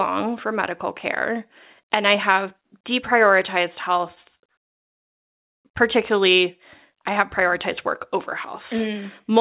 long for medical care and I have deprioritized health, particularly. I have prioritized work over health mm.